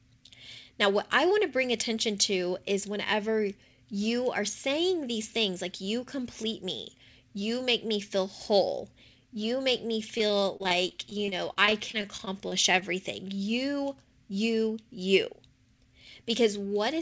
Now, what I want to bring attention to is whenever you are saying these things like, you complete me, you make me feel whole, you make me feel like, you know, I can accomplish everything. You, you, you because what is